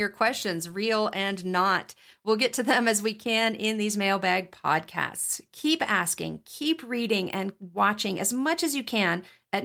your questions, real and not. We'll get to them as we can in these mailbag podcasts. Keep asking, keep reading, and watching as much as you can at